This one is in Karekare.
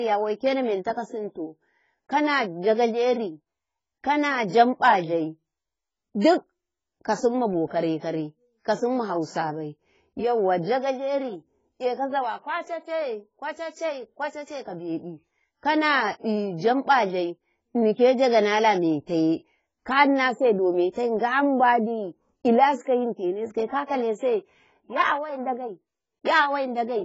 riya waike namentaka si'nto, kana jagajeri kana Njamba dai duka ka simma bo kare-kare ka simma hausabai yauwa jagajeri eka zawa kwaacacei, kwaacacei ka beɗi kana Njamba dai Nnike jagau nalemetaye ka Nninase do metai Ngambadi ilasikau, yintene sikaye ka kalese Nyawai-Ndagai, Nyawai-Ndagai.